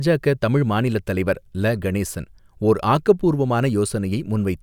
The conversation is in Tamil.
பாஜக தமிழ் மாநிலத் தலைவர் ல கணேசன் ஓர் ஆக்கபூர்வமான யோசனையை